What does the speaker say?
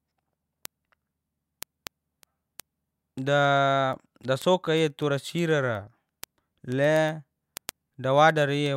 dasokai tura sirara. Le dawadari